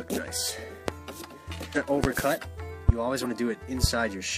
look nice? If you're gonna overcut, you always wanna do it inside your shape.